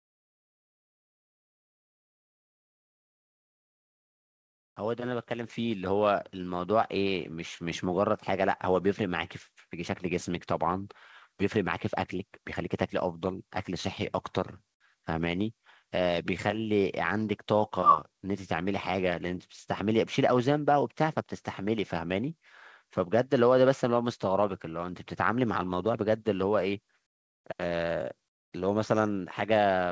هو ده اللي انا بتكلم فيه اللي هو الموضوع ايه مش مش مجرد حاجه لا هو بيفرق معاكي في في شكل جسمك طبعا بيفرق معاكي في اكلك بيخليكي تاكلي افضل اكل صحي اكتر فاهماني آه بيخلي عندك طاقه ان انت تعملي حاجه لان انت بتستحملي بتشيلي اوزان بقى وبتاع فبتستحملي فاهماني فبجد اللي هو ده بس اللي هو مستغربك اللي هو انت بتتعاملي مع الموضوع بجد اللي هو ايه آه، اللي هو مثلا حاجة